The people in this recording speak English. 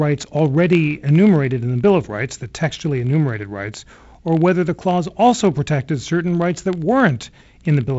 rights already enumerated in the Bill of Rights, the textually enumerated rights, or whether the clause also protected certain rights that weren't in the Bill